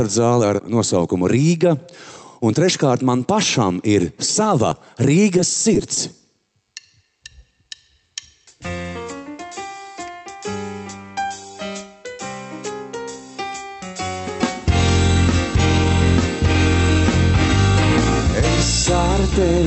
zāle ar nosaukumu Rīga, un treškārt man pašam ir sava Rīgas sirds. tevi